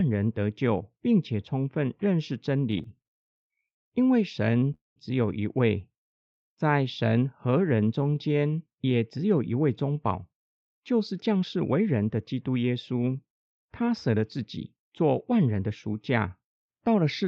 人得救，并且充分认识真理，因为神只有一位，在神和人中间，也只有一位中保，就是降世为人的基督耶稣。他舍了自己，做万人的赎价。到了适